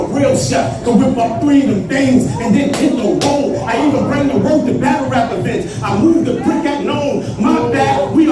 real chef can whip up three of them things and then hit the road. I even bring the road to battle rap events. I move